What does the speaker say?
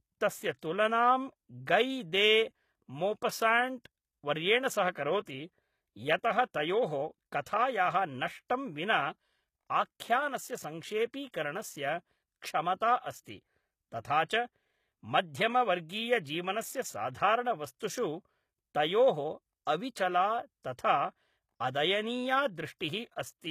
तस्य तुलनां Guy de Maupassant वर्येण सह करोति, यतः तयोः, कथायाः नष्टं विना आख्यानस्य संक्षेपीकरणस्य क्षमता अस्ति, तथा च मध्यमवर्गीयजीवनस्य साधारणवस्तुषु तयोः अविचला तथा अदयनीया दृष्टिः अस्ति